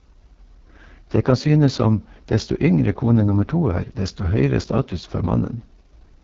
Det kan synes som desto yngre kone nummer to er, desto høyere status får mannen.